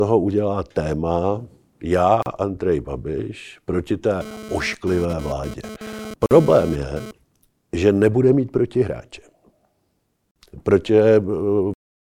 toho udělá téma já, Andrej Babiš, proti té ošklivé vládě. Problém je, že nebude mít protihráče proč eh,